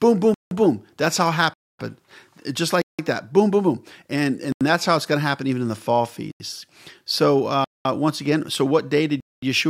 Boom, boom, boom. That's how it happened just like that boom boom boom and and that's how it's going to happen even in the fall feasts. so uh, once again so what day did yeshua